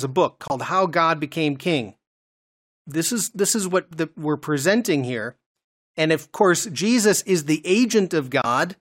a book called How God Became King this is this is what the, we're presenting here. And of course, Jesus is the agent of God